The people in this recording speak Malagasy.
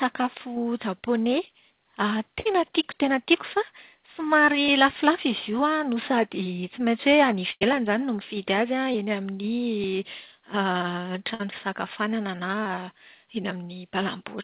sakafo japoney ary tena tiako tena tiako fa somary lafolafo izy io an no sady tsy maintsy hoe any ivelany izany no mividy azy an, eny amin'ny trano fisakafoanana na eny amin'ny mpanamboatra.